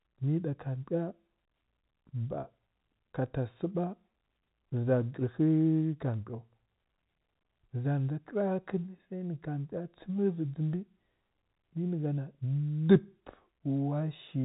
mə ɗa khatəka ba ka ta si ba nə za grə ghə khatək aw nə za dʒa krrak sa nə khatəka tsəm rə dʒimbi mə ni gha na dip wa shi